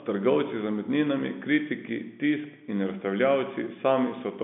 trgovci z umetninami, kritiki, tisk, in razstavljavci sami so